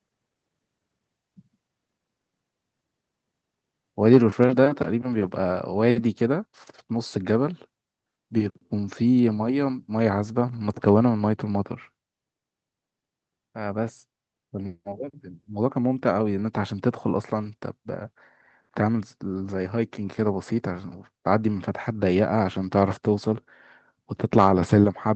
وادي الوشواش ده تقريبا بيبقى وادي كده في نص الجبل بيكون فيه مية مية عذبة متكونة من مية المطر آه بس الموضوع الموضوع كان ممتع أوي إن أنت عشان تدخل أصلا أنت ب- بتعمل ز- زي هايكنج كده بسيط عشان تعدي من فتحات ضيقة عشان تعرف توصل وتطلع على سلم حبل